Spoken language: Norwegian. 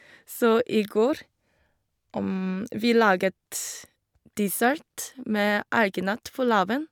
Så i går, vi laget dessert med alginat på laben.